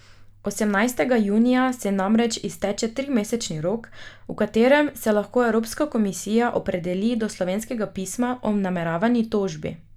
Osemnajstega junija se namreč izteče trimesečni rok, v katerem se lahko evropska komisija opredeli do slovenskega pisma o nameravani tožbi.